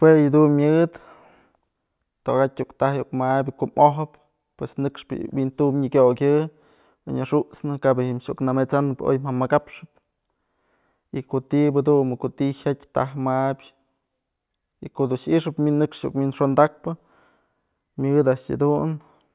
jue yëdun myëdë, tokatyë iuk taj iuk mabyë ko'o mojëp pues nëkxpë bi'i wintum nyëkokyë onyëxut'snë kap je'e jim iuk nëmesanë oy ja'a mëkapxëpy ko'o tiba dumbë ko'o ti'i jyatyë taj mabyë y ko'o dun i'ixëp miñ nëkxpë iuk winxondakpë myëdë a'ax jedun.